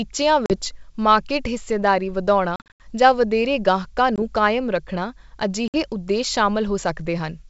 ਟੀਚਿਆਂ ਵਿੱਚ, ਮਾਰਕੀਟ ਹਿੱਸੇਦਾਰੀ ਵਧਾਉਣਾ ਜਾਂ ਵਧੇਰੇ ਗਾਹਕਾਂ ਨੂੰ ਕਾਇਮ ਰੱਖਣਾ ਅਹਿਜੇ ਉਦੇਸ਼ ਸ਼ਾਮਲ ਹੋ ਸਕਦੇ ਹਨ।